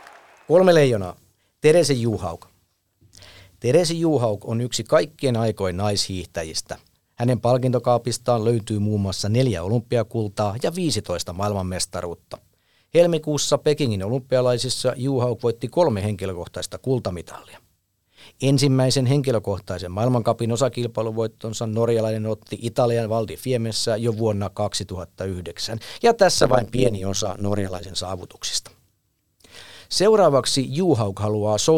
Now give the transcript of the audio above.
Kolme leijonaa. Terese Juhauk. Terese Juhauk on yksi kaikkien aikojen naishiihtäjistä. Hänen palkintokaapistaan löytyy muun muassa neljä olympiakultaa ja 15 maailmanmestaruutta. Helmikuussa Pekingin olympialaisissa Juhauk voitti kolme henkilökohtaista kultamitalia. Ensimmäisen henkilökohtaisen maailmankapin osakilpailuvoittonsa norjalainen otti Italian Valdi Fiemessä jo vuonna 2009. Ja tässä vain pieni osa norjalaisen saavutuksista. Seuraavaksi Juhauk haluaa